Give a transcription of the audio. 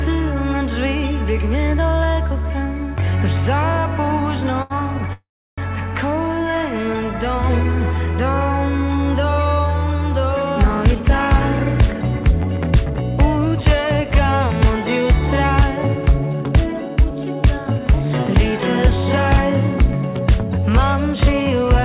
ty na drzwi, biegnie daleko chęć